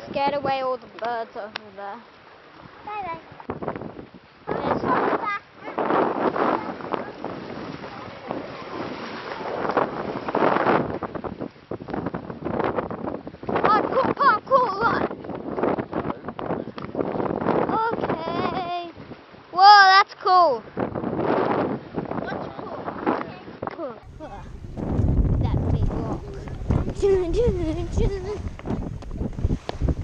Dad, that dog